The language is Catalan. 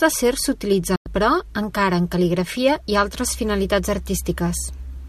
d'acer s'utilitzen, però, encara en cal·ligrafia i altres finalitats artístiques.